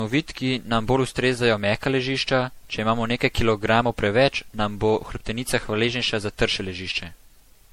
vitki, nam bolj ustrezajo mehka ležišča, če imamo nekaj kilogramov preveč, nam bo hrbtenica hvaležnejša za trše ležišče.